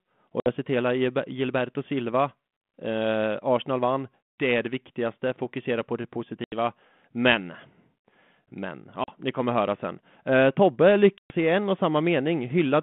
och jag citerar Gilberto Silva Eh, Arsenal vann. Det är det viktigaste. Fokusera på det positiva. Men men, ja, ni kommer höra sen. Eh, Tobbe lyckas i en och samma mening hylla